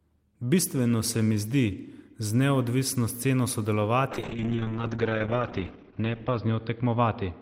Bistveno se mi zdi z neodvisno sceno sodelovati in jo nadgrajevati, ne pa z njo tekmovati.